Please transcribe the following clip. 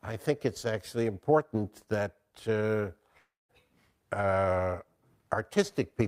I think it's actually important that uh, uh, artistic